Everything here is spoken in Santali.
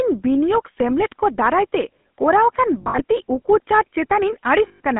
ᱤᱧ ᱵᱤᱱᱤᱭᱳᱜ ᱥᱮᱢᱞᱮᱫ ᱠᱚ ᱫᱟᱨᱟᱭᱛᱮ ᱠᱚᱨᱟᱣ ᱟᱠᱟᱱ ᱵᱟᱹᱲᱛᱤ ᱩᱠᱩ ᱪᱟᱨᱡ ᱪᱮᱛᱟᱱᱤᱧ ᱟᱹᱲᱤᱥ ᱟᱠᱟᱱᱟ